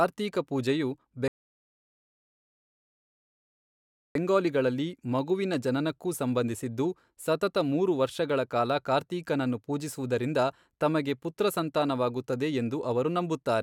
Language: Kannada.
ಕಾರ್ತೀಕ ಪೂಜೆಯು ಬೆಂಗಾಲಿಗಳಲ್ಲಿ ಮಗುವಿನ ಜನನಕ್ಕೂ ಸಂಬಂಧಿಸಿದ್ದು, ಸತತ ಮೂರು ವರ್ಷಗಳ ಕಾಲ ಕಾರ್ತೀಕನನ್ನು ಪೂಜಿಸುವುದರಿಂದ ತಮಗೆ ಪುತ್ರಸಂತಾನವಾಗುತ್ತದೆ ಎಂದು ಅವರು ನಂಬುತ್ತಾರೆ.